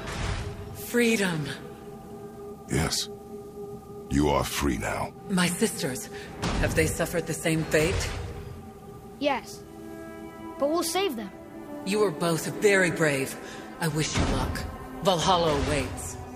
freedom. Yes. You are free now. My sisters, have they suffered the same fate? Yes. But we'll save them. You are both very brave. I wish you luck. Valhalla waits.